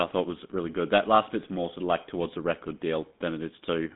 I thought was really good. That last bit's more sort of like towards a record deal than it is to